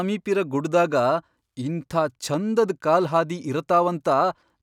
ಸಮೀಪಿರ ಗುಡ್ಡ್ದಾಗ ಇಂಥಾ ಛಂದದ್ ಕಾಲ್ಹಾದಿ ಇರತಾವಂತ